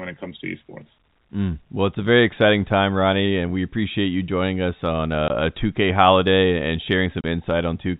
when it comes to esports Mm. Well, it's a very exciting time, Ronnie, and we appreciate you joining us on uh, a 2K holiday and sharing some insight on 2K.